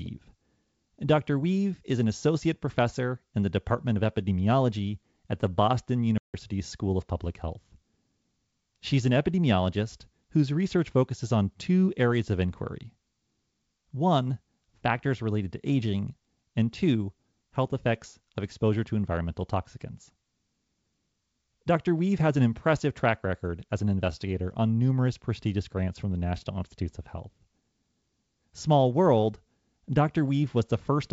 Weuve. Dr. Weuve is an associate professor in the Department of Epidemiology at the Boston University School of Public Health. She's an epidemiologist whose research focuses on two areas of inquiry one, factors related to aging, and two, health effects of exposure to environmental toxicants. Dr. Weuve has an impressive track record as an investigator on numerous prestigious grants from the National Institutes of Health. Small World, Dr. Weuve was the first